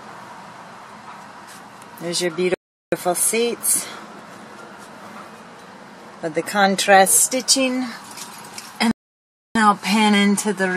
There's your beautiful seats with the contrast stitching and I'll pan into the